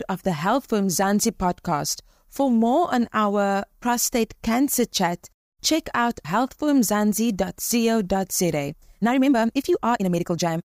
of the Health For Mzansi podcast. For more on our prostate cancer chat, check out healthformzansi.co.za. Now, remember, if you are in a medical jam